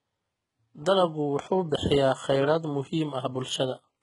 Dalaggu wuxuu bixiyaa kheyraad muhiim ah bulshada.